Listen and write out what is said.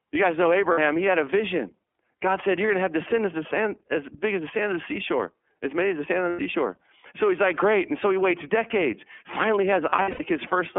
You guys know Abraham, he had a vision. God said, You're gonna have descendants the sand, as big as the sand of the seashore, as many as the sand on the seashore. So he's like, Great. And so he waits decades. Finally has Isaac, his first